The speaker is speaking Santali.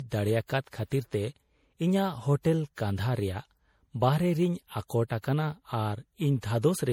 ᱫᱟᱲᱮᱭᱟᱠᱟᱫ ᱠᱷᱟᱹᱛᱤᱨᱛᱮ ᱤᱧᱟᱹᱜ ᱦᱳᱴᱮᱞ ᱠᱟᱸᱫᱷᱟ ᱨᱮᱭᱟᱜ ᱵᱟᱦᱚᱨᱮ ᱨᱤᱧ ᱟᱴᱚᱠ ᱟᱠᱟᱱᱟ ᱟᱨ ᱤᱧ ᱫᱷᱟᱫᱚᱥ ᱨᱮ